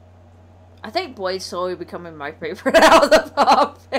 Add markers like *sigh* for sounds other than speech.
I think Blade's slowly becoming my favorite *laughs* out of the puppet.